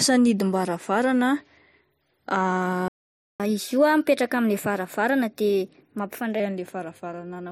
fiasan'ny hidim-baravarana izy io ah mipetraka amin'ilay varavarana de mampifandray anle varavarana